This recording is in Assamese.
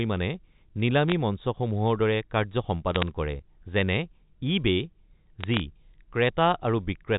পৰিমাণে নিলামী মঞ্চসমূহৰ দৰে কাৰ্যসম্পাদন কৰে, যেনে ই বে, যি ক্ৰেতা আৰু বিক্ৰেতা